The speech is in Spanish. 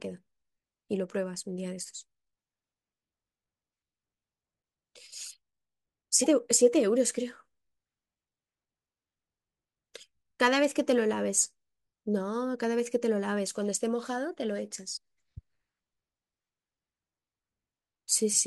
queda. Y lo pruebas un día de estos. Siete, siete euros, creo. Cada vez que te lo laves. No, cada vez que te lo laves. Cuando esté mojado, te lo echas. Sí,